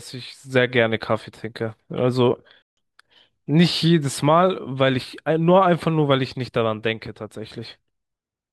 ich sehr gerne Kaffee trinke. Also nicht jedes Mal, weil ich, äh, nur einfach nur, weil ich nicht daran denke tatsächlich.